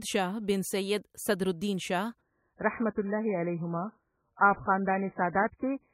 شاہ بن سید صدرالدین شاہ رحمۃ اللہ علیہما، آپ خاندان ِ ساداتِ کے